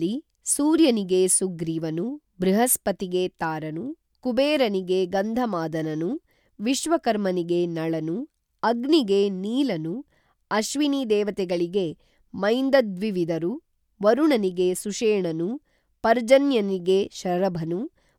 ಸೂರ್ಯನಿಗೆ ಸುಗ್ರೀವನು ಬೃಹಸ್ಪತಿಗೆ ತಾರನು ಕುಬೇರನಿಗೆ ಗಂಧಮಾದನನು ವಿಶ್ವಕರ್ಮನಿಗೆ ನಳನು ಅಗ್ನಿಗೆ ನೀಲನು ಅಶ್ವಿನೀದೇವತೆಗಳಿಗೆ ಮೈಂದದ್ವಿವಿದರು ವರುಣನಿಗೆ ಸುಷೇಣನು ಪರ್ಜನ್ಯನಿಗೆ ಶರಭನು